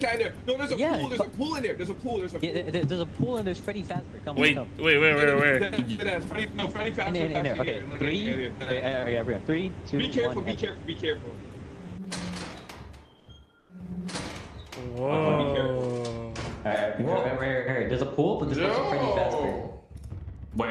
guy there. No, there's a yeah, pool. There's a pool in there. There's a pool. There's a pool. Yeah, there's a pool and there's Freddy Fazbear. Come wait, on, come. Wait, wait, wait, wait, wait. Freddy, no, Freddy Fazbear. In, in, in there. Okay. Three. Okay, uh, yeah, yeah, yeah. be careful. One, be careful. Be careful. Whoa. Be careful. Alright, be Wait, wait, wait, There's a pool, but there's no. also Freddy Fazbear.